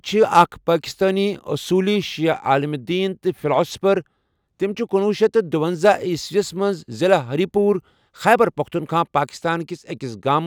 چھےٚ اَکھ پاکستانی اصولی شیعہ عالمہ دین تہ فلاسفر تم چھ کنۄہ شیتھ تہٕ دُۄنزاہ عیسویس مَنٛز ضِلہٕ ہری پور، خیبر پختونخوا، پاکستانکس ایکس گامس